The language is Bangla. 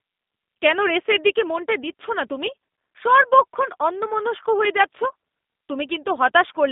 কেন রেসের দিকে মনটা দিচ্ছ না তুমি? সর্বক্ষণ অন্যমনস্ক হয়ে যাচ্ছ। তুমি কিন্তু হতাশ করলে